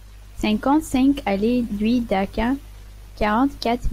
cinquante-cinq allée Louis Daquin, quarante-quatre